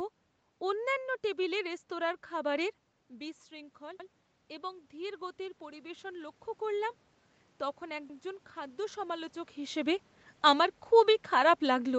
অন্যান্য টেবিলে রেস্তোরাঁর খাবারের বিশৃঙ্খল এবং ধীর গতির পরিবেশন লক্ষ করলাম, তখন একজন খাদ্য সমালোচক হিসেবে আমার খুবই খারাপ লাগল।